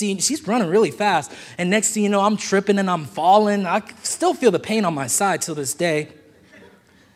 thing, she's running really fast. And next thing you know, I'm tripping and I'm falling. I still feel the pain on my side till this day.